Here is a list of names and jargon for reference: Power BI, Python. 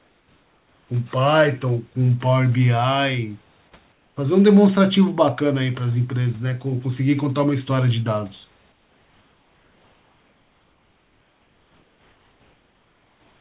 com Python, com Power BI, fazer um demonstrativo bacana aí para as empresas, né? Co- Conseguir contar uma história de dados.